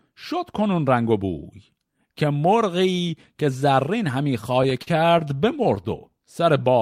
شد کنون رنگ و بوی که مرغی که زرین همی خایه کرد بمرد و سر باج